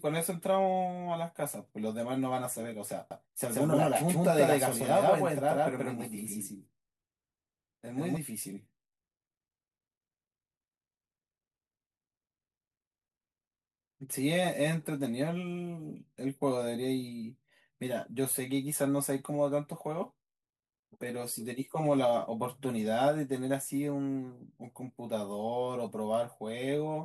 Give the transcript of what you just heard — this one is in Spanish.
con eso entramos a las casas, pues los demás no van a saber. O sea, si alguno la chunta de casualidad puede entrar, pero es muy difícil. Es muy difícil. Sí, es, es entretenido el, el juego, debería y... Mira, yo sé que quizás no sé cómo tantos juegos Pero si tenéis como la oportunidad de tener así un, un computador o probar juegos,